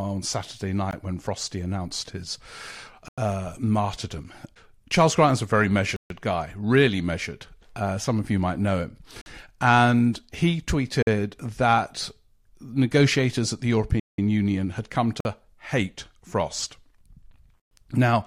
on saturday night when frosty announced his uh, martyrdom charles grant is a very measured guy really measured uh, some of you might know him and he tweeted that negotiators at the european union had come to hate frost now